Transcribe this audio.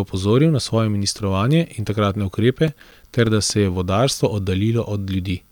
opozoril na svoje ministrovanje in takratne ukrepe, ter da se je vodarstvo oddaljilo od ljudi.